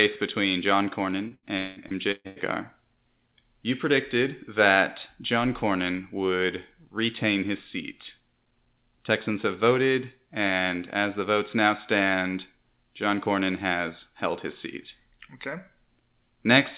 race between John Cornyn and MJ Hegar, you predicted that John Cornyn would retain his seat. Texans have voted, and as the votes now stand, John Cornyn has held his seat. Okay. Next,